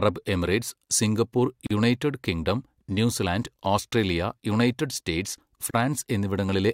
Arab Emirates, Singapore, United Kingdom, New Zealand, Australia, United States, France എന്നിവിടങ്ങളിലെ